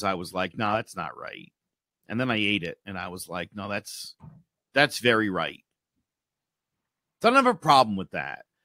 I was like, no, nah, that's not right. And then I ate it and I was like, no, that's that's very right. So I don't have a problem with that.